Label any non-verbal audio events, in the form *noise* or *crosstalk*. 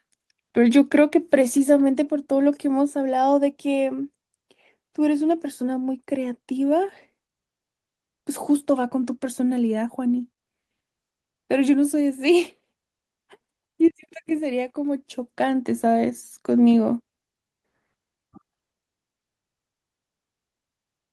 pero yo creo que precisamente por todo lo que hemos hablado de que tú eres una persona muy creativa, pues justo va con tu personalidad, Juani, pero yo no soy así, *laughs* yo siento que sería como chocante, ¿sabes? Conmigo.